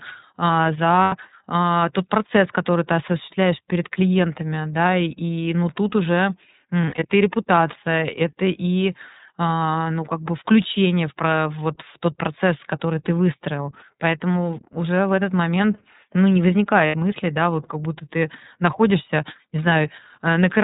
а, за а, тот процесс, который ты осуществляешь перед клиентами, да, и, ну, тут уже это и репутация, это и а, ну, как бы включение в, про, вот, в тот процесс, который ты выстроил. Поэтому уже в этот момент, ну, не возникает мысли, да, вот как будто ты находишься, не знаю, э, на